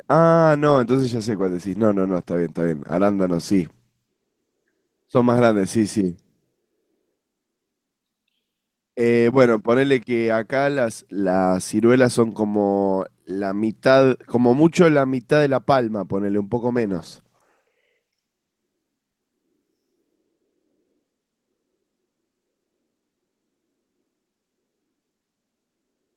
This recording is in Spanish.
Ah, no, entonces ya sé cuál decís. No, no, no, está bien, está bien. Arándanos, sí. Son más grandes, sí, sí. Eh, bueno, ponele que acá las, las ciruelas son como la mitad, como mucho la mitad de la palma, ponele un poco menos.